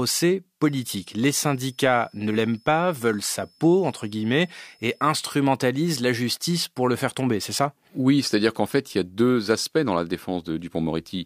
procès les syndicats ne l'aiment pas, veulent sa peau, entre guillemets, et instrumentalisent la justice pour le faire tomber, c'est ça oui, c'est-à-dire qu'en fait, il y a deux aspects dans la défense de Dupont-Moretti.